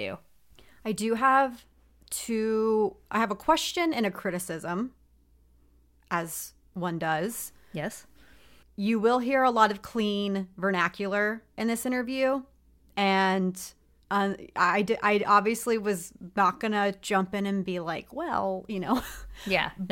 do i do have to i have a question and a criticism as one does. Yes. You will hear a lot of clean vernacular in this interview. And I, uh, I, d- I obviously was not going to jump in and be like, well, you know. Yeah, no,